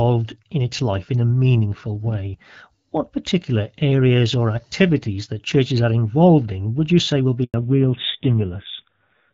involved in its life in a meaningful way. What particular areas or activities that churches are involved in would you say will be a real stimulus